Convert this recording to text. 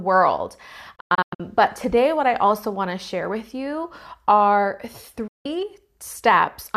world. Um, but today, what I also want to share with you are three steps